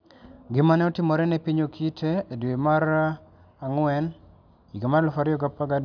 Gima ne otimore ne piny Okite e dwe mar dwe mara ngwen 2013,